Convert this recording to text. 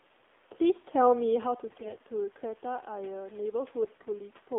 please tell me how to get to Kreta Ayer Neighbourhood Police